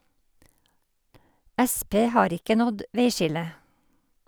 Sp har ikke nådd veiskillet.